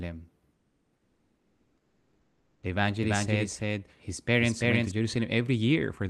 The evangelist said his parents went to Jerusalem every year for